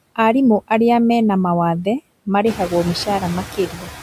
Arimu a aria mena mawathe marĩhagwo mĩcara makĩria